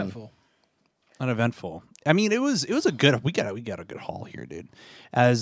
Uneventful uneventful. I mean, it was it was a good we got we got a good haul here, dude. As